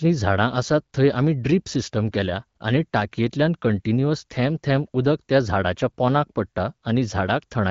झाडां आसात थंय आमी ड्रीप सिस्टम केल्या आनी टाकयेंतल्यान कंटिन्युयस थेंब थेंब उदक त्या झाडाच्या पोंदांक पडटा आनी झाडांक थंडाय